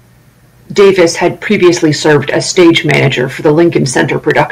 Davis had previously served as stage manager for the Lincoln Center production.